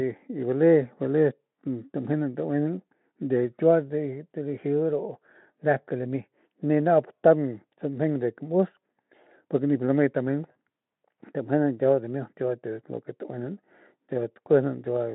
bale bale stamjenan tauinan de kiua lajide ru ke lami ni naau pik taungde ru samjing de ru kamus purke nip lami tamen tamjinan dimiut nep kiua de lo que tauinan tajinan